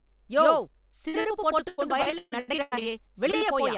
யோவ், செருப்பு போட்டுக் கொண்டு வயலுக்குள் நடக்கிறாயே.. வெளியே போயா